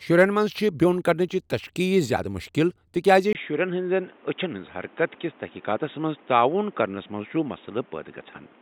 شُرٮ۪ن منٛز چھِ بیوٚن كڈنچہِ تشخیٖص زِیٛادٕ مُشکِل ، تِکیٛازِ شُرٮ۪ن ہٕنٛزن أچھَن ہٕنٛز حرکت كِس تٔحقیٖقاتَس منٛز تعاوُن کرنَس منٛز چُھ مسلہٕ پٲدٕ گژھَان۔